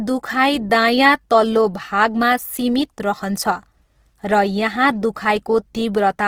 दुखाइ दायाँ तल्लो भागमा 'सीमित' रहन्छ र यहाँ दुखाइको तीव्रता